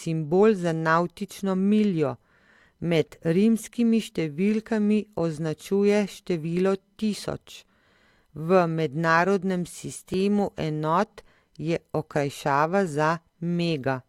simbol za navtično miljo, med rimskimi številkami označuje število tisoč, v mednarodnem sistemu enot je okrajšava za mega.